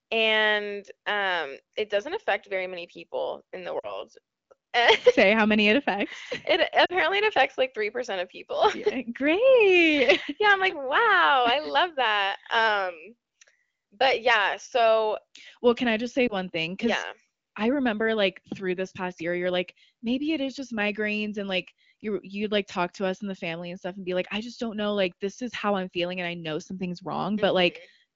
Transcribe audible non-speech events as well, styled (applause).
and um, it doesn't affect very many people in the world. Say how many it (laughs) affects. It apparently it affects like three percent of people. yeah, great. (laughs) yeah, I'm like, wow, I love that. Um, but yeah, so well, can I just say one thing? Because yeah. I remember like through this past year, you're like, maybe it is just migraines and like you you'd like talk to us in the family and stuff and be like, I just don't know, like this is how I'm feeling and I know something's wrong, mm-hmm. but like mm-hmm.